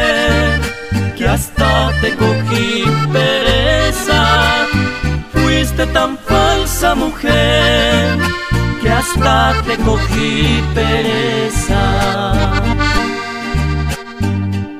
mujer que hasta te cogí pereza. Fuiste tan falsa mujer que hasta te cogí pereza.